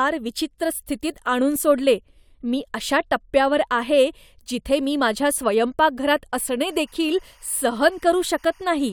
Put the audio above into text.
विचित्र स्थितीत आणून सोडले. मी अशा टप्प्यावर आहे, जिथे मी माझ्या स्वयंपाकघरात असणे देखील सहन करू शकत नाही.